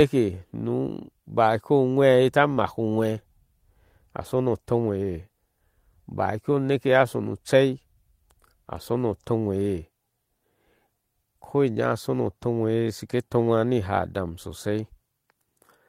uneke nu ubaki o uŋwe a ye a shita maki urgwe a sono oton ŋwe ye udki uneke eye ata sonu chei a. sono otom eye konya a seno otom eye eteh shike tongwa ni ihadan sosai